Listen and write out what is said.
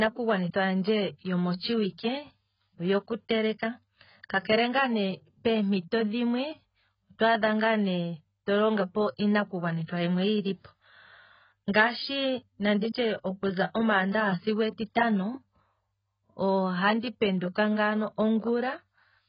niinaku gwanithwa yandje yomotshiwike oku teleka, ka kele ngaa ne peempito dhimwe otwaadha ngaa te longopo iinaku gwanithwa yimwe yili po, ngaashi nanditye okuza omaandaha sigo etitano, ohandi penduka ngaano ongula,